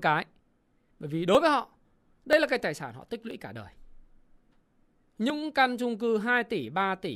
cái. Bởi vì đối với họ, đây là cái tài sản họ tích lũy cả đời. Những căn chung cư 2 tỷ, 3 tỷ,